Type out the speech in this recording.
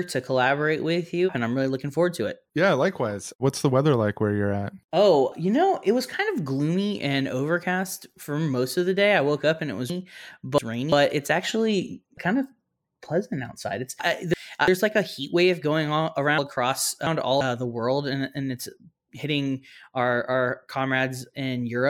to collaborate with you, and I'm really looking forward to it. Yeah, likewise. What's the weather like where you're at? Oh, you know, it was kind of gloomy and overcast for most of the day. I woke up and it was rainy, but it's actually kind of pleasant outside. It's I, I, there's like a heat wave going on around all across uh, the world, and and it's hitting our our comrades in Europe